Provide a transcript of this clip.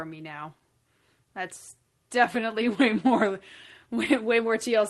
me now. That's definitely way more way, way more TLC